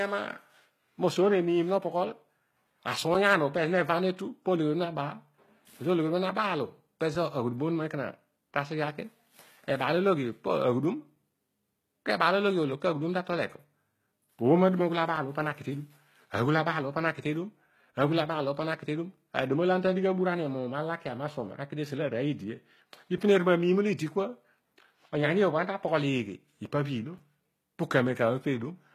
ema, no soore miim nopoghol, asughuuyaan neva netu ologhi onuma nabaal ebaal ologhi aghuudum ebaalologhi oolo kana tatugh eko? Ooma duma pana ki tedum aghuul abaal o pana kii tedum aduma lo ana ta digh abura ni muum alakia mo soma aki ani tesi olo arooy idi ipine ru ma miim olo idi kua oyani obho ana tapoghol eeghe pabha iilo pu kamem kemem o pedua